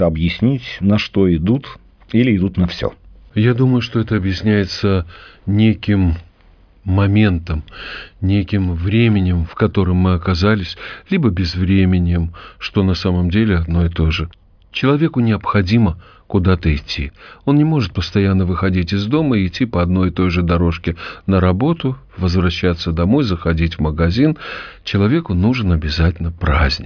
объяснить, на что идут или идут на все? Я думаю, что это объясняется неким моментом, неким временем, в котором мы оказались, либо безвременем, что на самом деле одно и то же. Человеку необходимо куда-то идти. Он не может постоянно выходить из дома и идти по одной и той же дорожке на работу, возвращаться домой, заходить в магазин. Человеку нужен обязательно праздник.